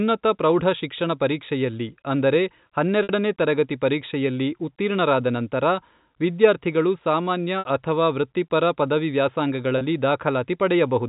ಉನ್ನತ ಪ್ರೌಢ ಶಿಕ್ಷಣ ಪರೀಕ್ಷೆಯಲ್ಲಿ ಅಂದರೆ ಹನ್ನೆರಡನೇ ತರಗತಿ ಪರೀಕ್ಷೆಯಲ್ಲಿ, ಉತ್ತೀರ್ಣರಾದ ನಂತರ, ವಿದ್ಯಾರ್ಥಿಗಳು ಸಾಮಾನ್ಯ ಅಥವಾ ವೃತ್ತಿಪರ ಪದವಿ ವ್ಯಾಸಂಗಗಳಲ್ಲಿ ದಾಖಲಾತಿ ಪಡೆಯಬಹುದು.